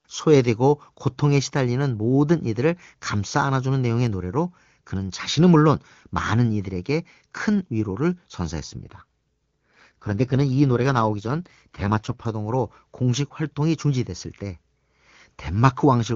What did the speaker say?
소외되고 고통에 시달리는 모든 이들을 감싸 안아주는 내용의 노래로 그는 자신은 물론 많은 이들에게 큰 위로를 선사했습니다. 그런데 그는 이 노래가 나오기 전 대마초 파동으로 공식 활동이 중지됐을 때 덴마크 왕실과